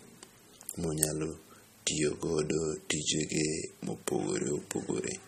monyalo tiyo godo tijege mopogore opogore.